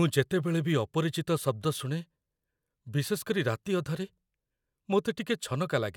ମୁଁ ଯେତେବେଳେ ବି ଅପରିଚିତ ଶବ୍ଦ ଶୁଣେ, ବିଶେଷ କରି ରାତି ଅଧରେ, ମୋତେ ଟିକେ ଛନକା ଲାଗେ।